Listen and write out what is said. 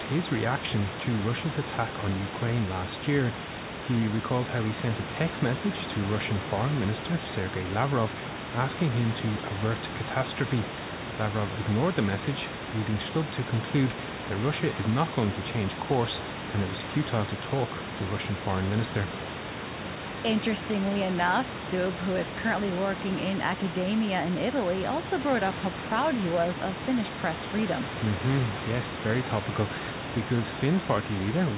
his reaction to Russia's attack on Ukraine last year. He recalled how he sent a text message to Russian Foreign Minister Sergei Lavrov asking him to avert catastrophe. Lavrov ignored the message, leading Stubb to conclude that Russia is not going to change course and it was futile to talk with the Russian Foreign Minister. Interestingly enough, Stubb, who is currently working in academia in Italy, also brought up how proud he was of Finnish press freedom. Mm-hmm. Yes, very topical, because Finn's party leader,